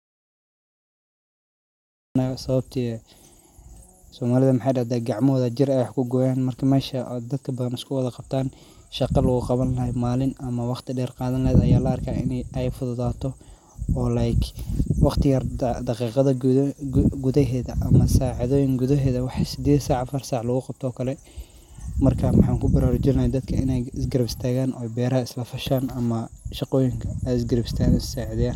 warinay sabti Soomaaliya dhexe dad gacmuda jir ay ku goyeen markii maysha dadka Baarniski wada qabtaan shaqo lagugu qaban lahay maalin ama waqti dheer qaadanayd ayaa la arkay in ay fududaa to. o like waqti yar daqiiqada gudahida ama saacadoyin gudahida waxay sidax saac afaar saac lagu qabto kale. Markaan maxaan ku bararo jirno dadka inay garab stegan oo beer isla fashan ama shaqooyinka is garab stegan si sacidiyaan.